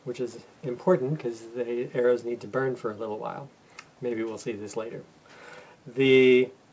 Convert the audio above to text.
which is important because the arrows need to burn for a little while. Maybe we'll see this later. The,